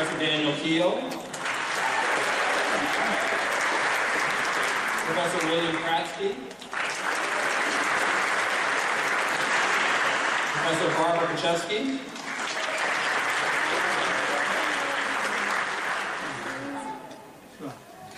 Daniel Kiel, Professor William Kratzke, Professor Barbara Kritchevsky.